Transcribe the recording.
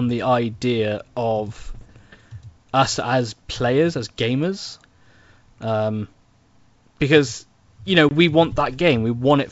the idea of us as players, as gamers, um, because you know we want that game, we want it